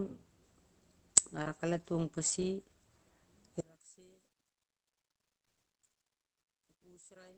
a rak al atong pasi ep usrai na ka